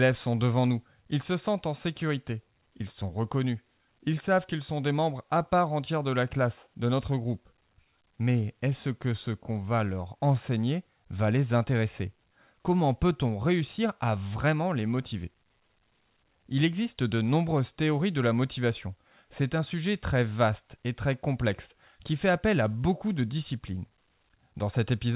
sont devant nous, ils se sentent en sécurité, ils sont reconnus, ils savent qu'ils sont des membres à part entière de la classe, de notre groupe. Mais est-ce que ce qu'on va leur enseigner va les intéresser comment peut-on réussir à vraiment les motiver Il existe de nombreuses théories de la motivation. C'est un sujet très vaste et très complexe, qui fait appel à beaucoup de disciplines. Dans cet épisode,